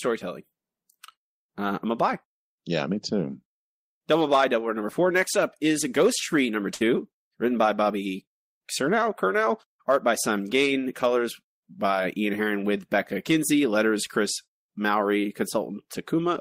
storytelling. Uh, I'm a buy. Yeah, me too. Double buy, double number four. Next up is Ghost Tree number two, written by Bobby Curnow, Curnow, art by Simon Gane, colors by Ian Herring with Becca Kinsey, letters Chris Mowry, consultant Takuma